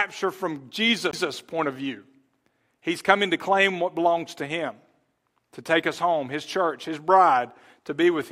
rapture from Jesus' point of view. He's coming to claim what belongs to him, to take us home, his church, his bride, to be with